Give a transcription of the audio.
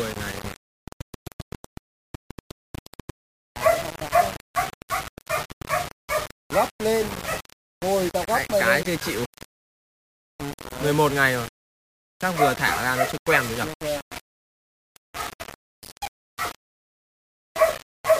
nuôi này mà đá không đá gấp lên hồi tao gấp mày cái chưa chịu 11 ngày rồi chắc vừa thả ra nó chưa quen đúng nhỉ quen.